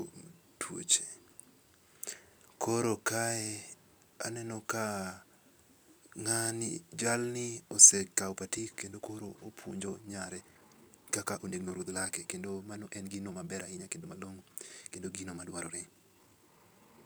twoche koro kae aneno ka ng'ani jalni osekawo patik kendo koro opwonjo nyare kaka onego ruth lake kendo koro kendo mano en gimaber ahinya kendo gino maduarore